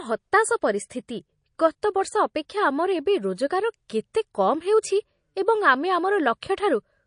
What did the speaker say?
ହତାଶ ପରିସ୍ଥିତି! ଗତ ବର୍ଷ ଅପେକ୍ଷା ଆମର ଏବେ ରୋଜଗାର କେତେ କମ୍ ହେଉଛି, ଏବଂ ଆମେ ଆମର ଲକ୍ଷ୍ୟଠାରୁ